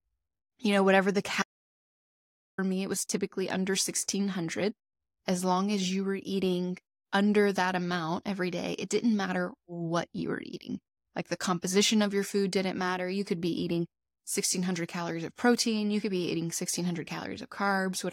you know, whatever the calorie for me, it was typically under 1600. As long as you were eating under that amount every day, it didn't matter what you were eating. Like the composition of your food didn't matter. You could be eating 1600 calories of protein. You could be eating 1600 calories of carbs,